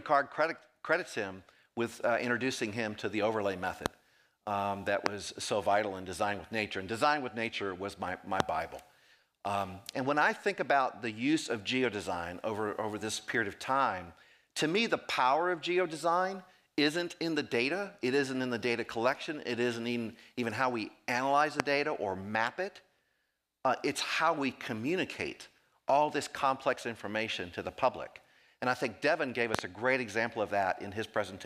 McHarg credit, credits him with uh, introducing him to the overlay method um, that was so vital in Design with Nature. And Design with Nature was my, my Bible. Um, and when I think about the use of geodesign over, over this period of time, to me, the power of geodesign isn't in the data. It isn't in the data collection. It isn't even, even how we analyze the data or map it. Uh, it's how we communicate all this complex information to the public. And I think Devin gave us a great example of that in his presentation